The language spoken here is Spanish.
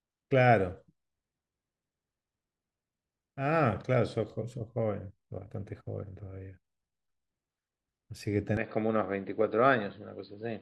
Claro. Ah, claro, sos, jo- sos joven, bastante joven todavía. Así que tenés como unos 24 años, una cosa así.